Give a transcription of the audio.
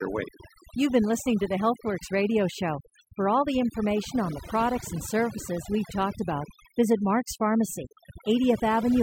their weight. You've been listening to the Healthworx radio show. For all the information on the products and services we've talked about, visit Mark's Pharmacy, 80th Avenue